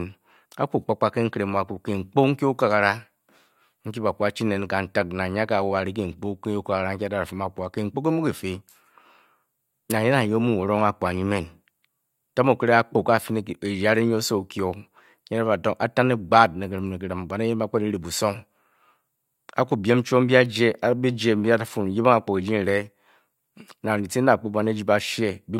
aku kpakba kiimpu okakara nkyi ba-ka ba-du neen kantik kp-mu kyifi nke kantik, kumkpu okatara nkyi a-dafe akpaga a-fim kip-fii nkere oto a a-kpn afi ne eyare nyi nchanon etong akpuga. Yen a-tare gbaat aka oyern